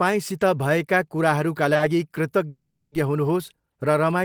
तपाईँसित भएका कुराहरूका लागि कृतज्ञ हुनुहोस् र रमाइलो